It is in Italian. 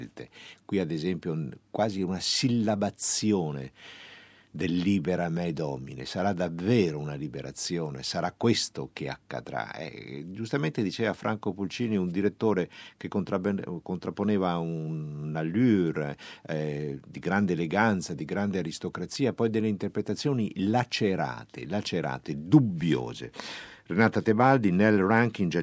Qui ad esempio quasi una sillabazione del libera me domine, sarà davvero una liberazione, sarà questo che accadrà. Eh, giustamente diceva Franco Pulcini, un direttore che contrapponeva un'allure eh, di grande eleganza, di grande aristocrazia, poi delle interpretazioni lacerate, lacerate, dubbiose. Renata Tebaldi, Nel Rankin,